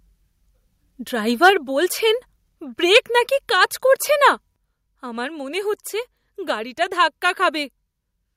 Driver বলছেন brake নাকি কাজ করছে না! আমার মনে হচ্ছে গাড়িটা ধাক্কা খাবে।